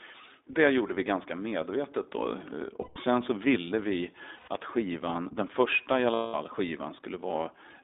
det gjorde vi ganska medvetet då. Eh, och sen så ville vi att skivan, den första i alla fall, skivan skulle vara,